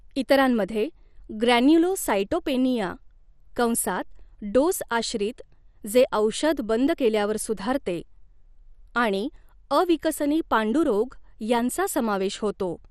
इतरांमध्ये ग्रॅन्युलोसाइटोपेनिया कंसात डोस आश्रित, जे औषध बंद केल्यावर सुधारते आणि अविकसनी पांडुरोग यांचा समावेश होतो.